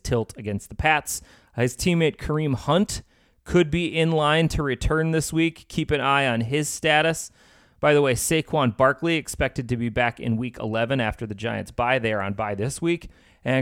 tilt against the Pats. His teammate Kareem Hunt could be in line to return this week. Keep an eye on his status. By the way, Saquon Barkley expected to be back in week 11 after the Giants bye. They are on bye this week. And